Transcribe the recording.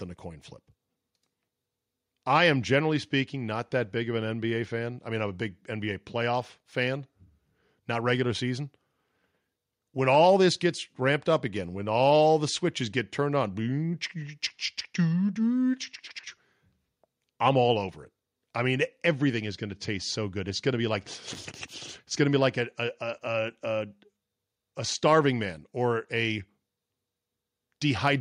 than a coin flip. I am generally speaking not that big of an NBA fan. I mean, I'm a big NBA playoff fan, not regular season. When all this gets ramped up again, when all the switches get turned on, I'm all over it. I mean, everything is going to taste so good. It's going to be like it's going to be like a a, a a a starving man or a dehydrated